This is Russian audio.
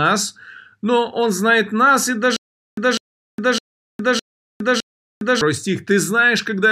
нас, но он знает нас и даже 2 стих. «Ты знаешь, когда